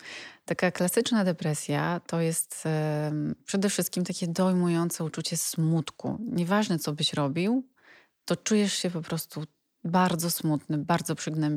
taka klasyczna depresja to jest przede wszystkim takie dojmujące uczucie smutku. Nieważne, co byś robił, to czujesz się po prostu bardzo smutny, bardzo przygnębiony.